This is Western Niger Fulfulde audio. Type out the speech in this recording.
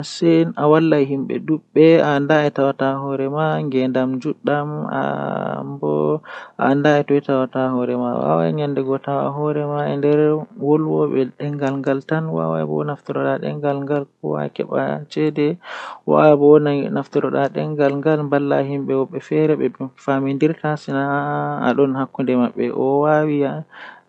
siwtan mi waala mi daanotomi fini fajjira baawo mi juuliu mi nyaami mi wurtan yaasi mi tefa sobiraabe am be wara ko mi jooda mi hiira be mabbe to jemma wadi mi warta